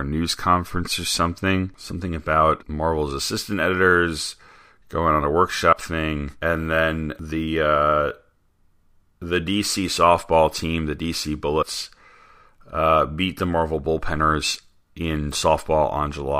a news conference or something. Something about Marvel's assistant editors going on a workshop thing. And then the, uh, the DC softball team, the DC Bullets, uh, beat the Marvel Bullpenners in softball on July